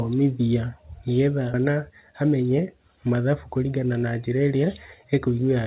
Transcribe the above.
gũthomithia nĩ getha amenye mathabu kũringana na njĩra ĩrĩa ekũigua